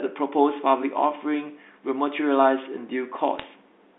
the proposed public offering will materialise in due course